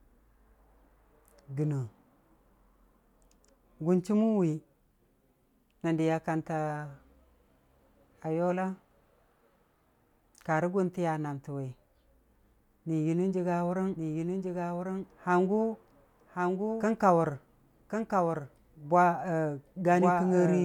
gɨnno, gʊn chuumən wi, nən diya kanta a yola, karə gʊn tiya namtə wi, nən yɨgii nən jəga wʊrang, hangʊ kən kawʊr, bwa gani kɨngrii,